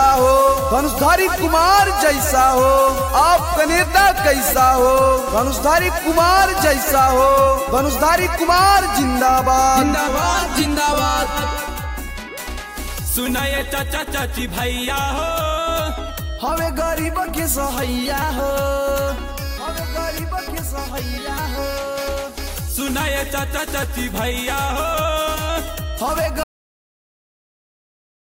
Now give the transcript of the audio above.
हो धनुषधारी कुमार जैसा हो आपका नेता कैसा हो धनुषधारी कुमार जैसा हो धनुषधारी कुमार जिंदाबाद जिंदाबाद जिंदाबाद सुनाए चाचा चाची भैया हो हमें गरीब के सहैया हो ये चाचा चाची भैया हो हवे